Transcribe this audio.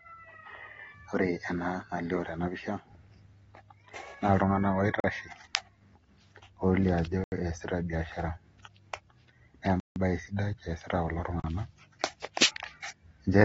Ore ena nalioo tena pisha naa iltung'anak oitashe olioo ajo eesita biashara naa embaye sidai eesita kulo tung'anak nchere